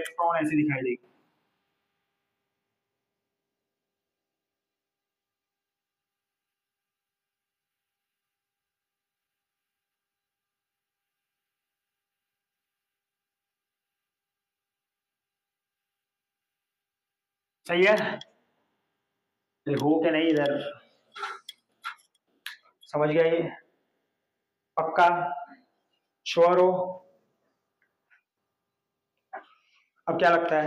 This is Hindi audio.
इलेक्ट्रॉन ऐसे दिखाई देगी सही है हो के नहीं इधर समझ गया पक्का श्योर हो अब क्या लगता